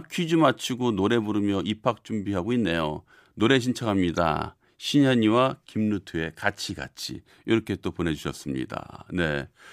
퀴즈 맞추고 노래 부르며 입학 준비하고 있네요. 노래 신청합니다. 신현이와 김루트의 같이 같이 이렇게 또 보내주셨습니다. 네,